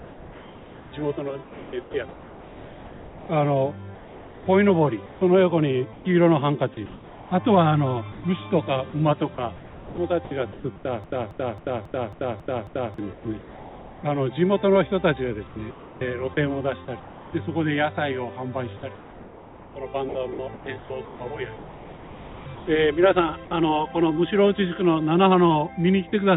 ますね地元の人間でやってますあの鯉のぼりその横に黄色のハンカチあとはあの虫とか馬とか子供たちが作ったますねあの地元の人たちがですね、えー、露店を出したりでそこで野菜を販売したりとかです、ね、そのバンダの演奏とかをやりますえー、皆さん、あの、このむしろ内塾の七花を見に来てくだ